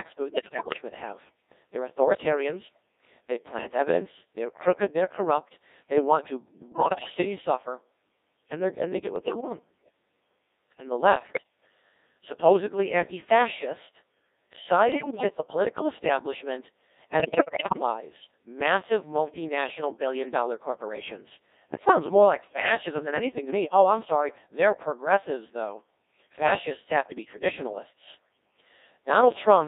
Boot and the establishment have. They're authoritarians. They plant evidence. They're crooked. They're corrupt. They want to watch cities suffer, and, they and they get what they want. And the left, supposedly anti fascist, siding with the political establishment and their allies massive multinational billion dollar corporations. That sounds more like fascism than anything to me. Oh, I'm sorry. They're progressives, though. Fascists have to be traditionalists. Donald Trump